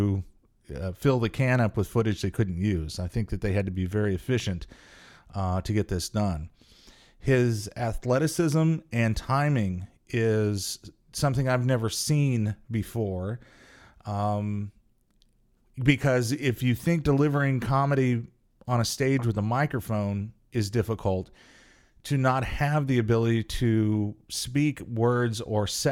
uh, fill the can up with footage they couldn't use. I think that they had to be very efficient uh, to get this done. His athleticism and timing is something I've never seen before. Um, because if you think delivering comedy on a stage with a microphone is difficult, to not have the ability to speak words or set